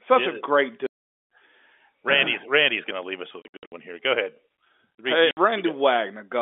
Such a great Randy's Randy's going to leave us with a good one here. Go ahead. hey, Randy Wagner